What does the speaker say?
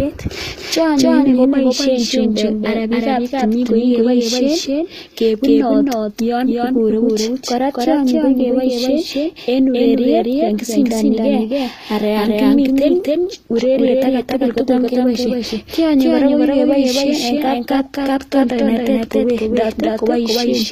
tionyi inee kopoishe chumbek anan biikab timin, koi kepoishe kebunati yon koroch, kora tionyi koi kepoishe eng ureriet yon kishindanike anan yon kimiten ureriet age tugul kotam kepoishe. Tionyi kora ko kikepoishe eng kaptondainet kewendote kopoishen